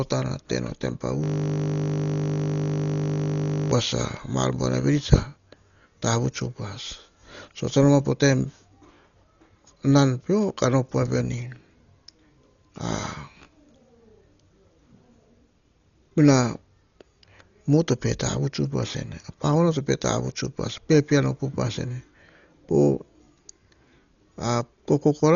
potana tene o taim pa aguas a ma ar buar veri tsa kita tavuts upas. Ko ia ka kes noma po nom pio kam op voa veni ina mu to pe tavuts upas ene. Pomuna to tavut upas ene, ka pe puana upas ene a kokou kokra